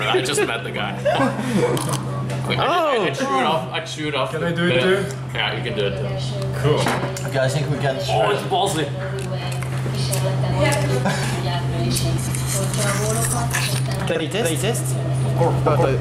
I just met the guy. Wait, oh! I, I, I, chew it off. I chew it off. Can I do it bit. too? Yeah, you can do it. Cool. Okay, I think we can. Oh, it's ballsy. can I test? Of course. No, it,